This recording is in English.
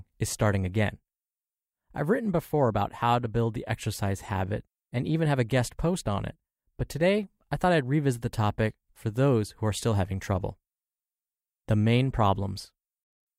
is starting again. I've written before about how to build the exercise habit and even have a guest post on it, but today I thought I'd revisit the topic for those who are still having trouble. The main problems.